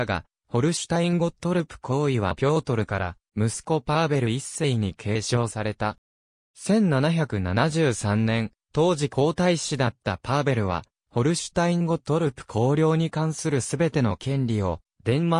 が、ホルシュタイン・ゴットルプ行為はピョートルから、息子パーベル一世に継承された。1773年、当時皇太子だったパーベルは、ホルシュタイン・ゴットルプ公領に関するすべての権利を、デンマ